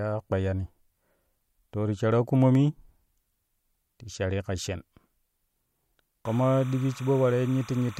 iya kpeyyani to ti shaw akumomi to shari ka shen kuma ɗigi shiɓo ware ye nyitti nyitti